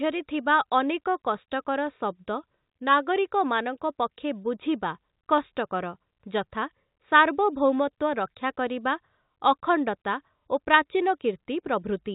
ଥିବା ଅନେକ କଷ୍ଟକର ଶବ୍ଦ ନାଗରିକମାନଙ୍କ ପକ୍ଷେ ବୁଝିବା କଷ୍ଟକର ଯଥା ସାର୍ବଭୌମତ୍ଵ ରକ୍ଷା କରିବା ଅଖଣ୍ଡତା ଓ ପ୍ରାଚୀନକୀର୍ତ୍ତି ପ୍ରଭୃତି